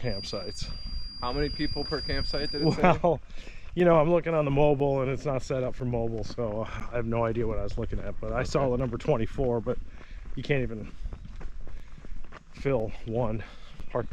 campsites. How many people per campsite did it well, say? you know, I'm looking on the mobile and it's not set up for mobile, so I have no idea what I was looking at. But I okay. saw the number 24, but you can't even fill one parking